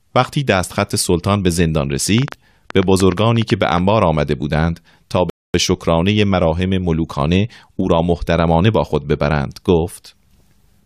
وقتی خط سلطان به زندان رسید به بزرگانی که به انبار آمده بودند تا به شکرانه مراهم ملوکانه او را محترمانه با خود ببرند گفت